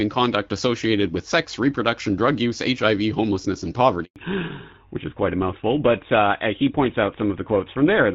Conduct Associated with Sex, Reproduction, Drug Use, HIV, Homelessness, and Poverty which is quite a mouthful, but uh, he points out some of the quotes from there